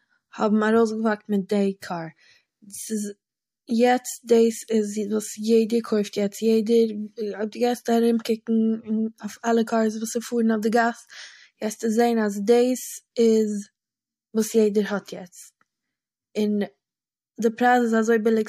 האבן ארויסגעוואקט מיט די קאר, ס'איז יעצט דעס איז וואס יעדער קויפט יעצט, יעדער- אז דו גייסט ארומקוקן אויף אלע קארס וואס ס'פארן אויף די גאס, וועסטו זעהן אז דעס איז וואס יעדער האט יעצט, און די פרייז איז אזוי ביליג